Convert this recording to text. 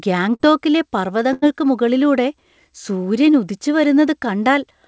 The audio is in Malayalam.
ഗാംഗ്ടോക്കിലെ പർവ്വതങ്ങൾക്ക് മുകളിലൂടെ സൂര്യൻ ഉദിച്ചുവരുന്നത് കണ്ടാൽ